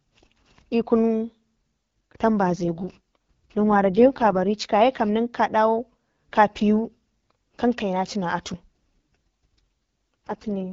ikunu tambazaigu kaye kam nen kadawau ka piwu kan kayi naci na atu atune